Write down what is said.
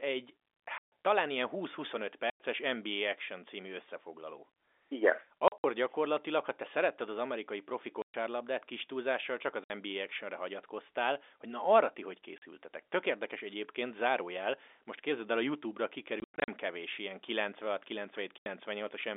egy, hát talán ilyen 20-25 perces NBA Action című összefoglaló. Igen. Akkor gyakorlatilag, ha te szeretted az amerikai profi kosárlabdát, kis túlzással csak az NBA actionre hagyatkoztál, hogy na arra ti hogy készültetek. Tök érdekes egyébként, zárójel, most képzeld el a YouTube-ra kikerült nem kevés ilyen 96, 97, 98-as